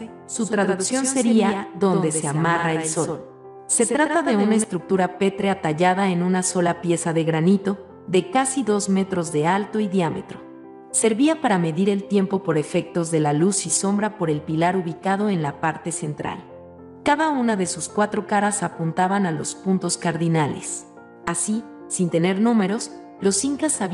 su traducción sería donde se amarra el sol. Se trata de una estructura pétrea tallada en una sola pieza de granito, de casi 2 metros de alto y diámetro servía para medir el tiempo por efectos de la luz y sombra por el pilar ubicado en la parte central. Cada una de sus cuatro caras apuntaban a los puntos cardinales. Así, sin tener números, los incas